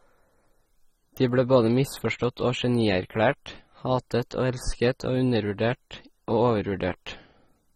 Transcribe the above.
De ble både misforstått og genierklært , hatet og elsket, og undervurdert og overvurdert.